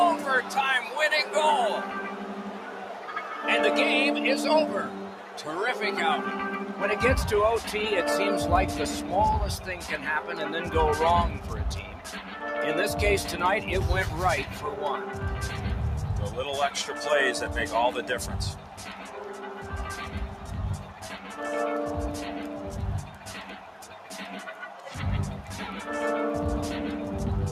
Overtime winning goal. And the game is over. Terrific outing. When it gets to OT, it seems like the smallest thing can happen and then go wrong for a team. In this case tonight, it went right for one extra plays that make all the difference.